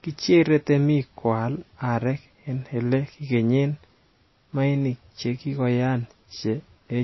Kichere temik ko aal aarek en ele kikenyen mainik che kikoyaan che